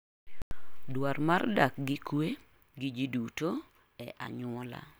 Dwar mar dak gi kue gi ji duto e anyuola.